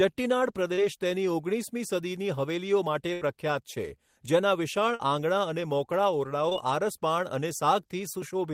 ચેટ્ટીનાડ પ્રદેશ તેની ઓગણીસમી સદીની હવેલીઓ માટે પ્રખ્યાત છે, જેના વિશાળ આંગણાં અને મોકળા ઓરડાઓ આરસપહાણ અને સાગથી સુશોભિત